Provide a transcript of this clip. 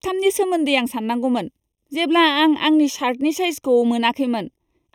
खेबथामनि सोमोन्दै आं सान्नांगौमोन, जेब्ला आं आंनि शार्टनि साइजखौ मोनाखैमोन